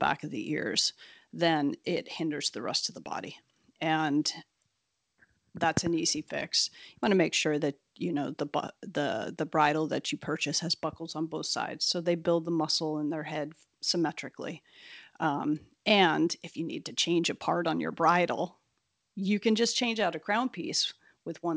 back of the ears, then it hinders the rest of the body. And that's an easy fix. You want to make sure that you know the bu- the the bridle that you purchase has buckles on both sides, so they build the muscle in their head symmetrically. Um, and if you need to change a part on your bridle, you can just change out a crown piece with one